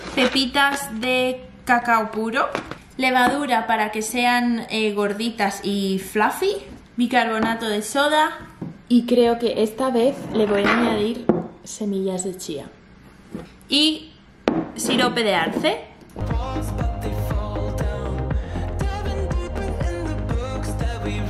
pepitas de cacao puro, levadura para que sean eh, gorditas y fluffy, bicarbonato de soda y creo que esta vez le voy a añadir semillas de chía y sirope de arce